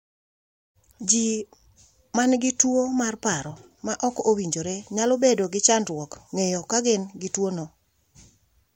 ji manigi tuwo mar paro ma ok owinjore nyalo bedo gi chandruok ng'eyo ka gin gi tuwo no